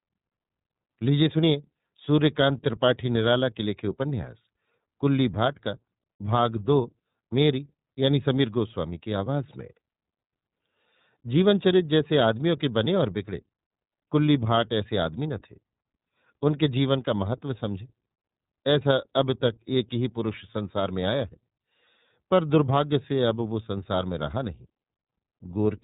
लीजिए सुनिए सूर्यकांत त्रिपाठी निराला के लिखे उपन्यास कुल्ली भाट का भाग दो मेरी यानी समीर गोस्वामी की आवाज में जीवनचरित जैसे आदमियों के बने और बिगड़े कुल्ली भाट ऐसे आदमी न थे उनके जीवन का महत्व समझे ऐसा अब तक एक ही पुरुष संसार में आया है पर दुर्भाग्य से अब वो संसार में रहा नहीं गोरकी